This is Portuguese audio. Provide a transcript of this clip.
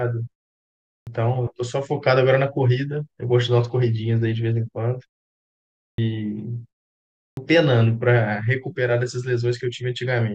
Então, eu tô só focado agora na corrida. Eu gosto de dar umas corridinhas aí de vez em quando e tô penando para recuperar dessas lesões que eu tive antigamente,